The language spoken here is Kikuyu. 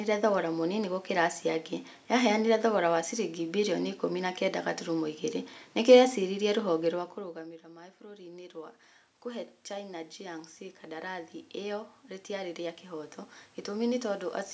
thogora mũnini gukira acio angĩ . Yaheanire thogora wa ciringi birioni ikũmi na kenda gaturumo igĩrĩ. Nĩkio yeciririe rũhonge rwa kũrũgamĩrĩra maĩ bũrũri-inĩ rĩa kũhe China Jiangxi kandarathi ĩyo rĩtiarĩ rĩa kĩhooto. Gitumi nĩ tondũ acio